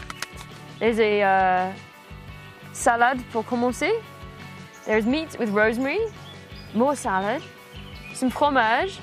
There's a uh, salad for commencer. There's meat with rosemary, more salad, some fromage,